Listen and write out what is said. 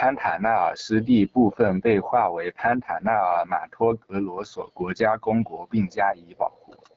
潘塔纳尔湿地部份被划为潘塔纳尔马托格罗索国家公国并加以保护。